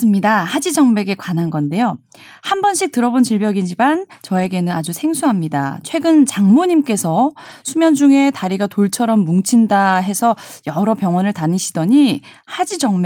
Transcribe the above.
생겼습니다. 하지정맥에 관한 건데요. 한 번씩 들어본 질병이지만 저에게는 아주 생소합니다. 최근 장모님께서 수면 중에 다리가 돌처럼 뭉친다 해서 여러 병원을 다니시더니